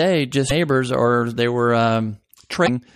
day just neighbors, or they were um, trading